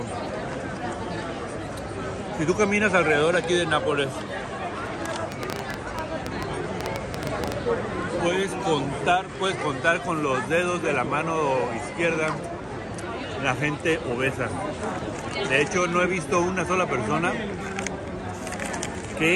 si tú caminas alrededor aquí de Nápoles, puedes contar, puedes contar con los dedos de la mano izquierda la gente obesa. De hecho, no he visto una sola persona que